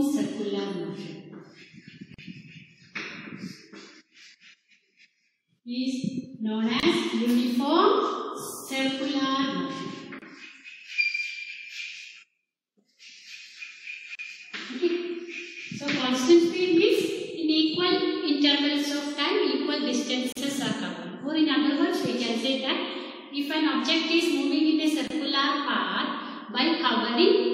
circular motion. Is known as uniform circular motion. Okay. So constant speed means in equal intervals of time equal distances are covered. Or in other words we can say that if an object is moving in a circular path by covering